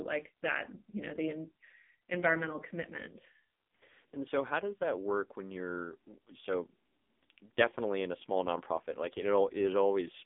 like that you know the environmental commitment and so how does that work when you're so definitely in a small nonprofit like it all is always